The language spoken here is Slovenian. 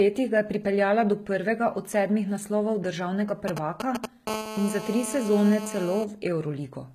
letih ga je pripeljala do prvega od sedmih naslovov državnega prvaka in za tri sezone celo v evroligo.